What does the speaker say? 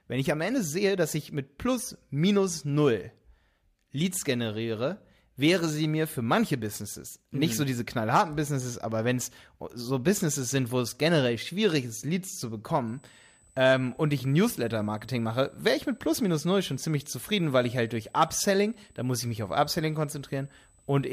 wenn ich am Ende sehe, dass ich mit plus, minus null Leads generiere, wäre sie mir für manche Businesses, mhm. nicht so diese knallharten Businesses, aber wenn es so Businesses sind, wo es generell schwierig ist, Leads zu bekommen, ähm, und ich Newsletter-Marketing mache, wäre ich mit plus minus null schon ziemlich zufrieden, weil ich halt durch Upselling, da muss ich mich auf Upselling konzentrieren und